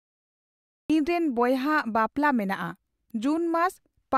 ᱤᱧᱨᱮᱱ ᱵᱚᱭᱦᱟᱣᱟᱜ ᱵᱟᱯᱞᱟ ᱢᱮᱱᱟᱜᱼᱟ ᱡᱩᱱᱢᱟᱥ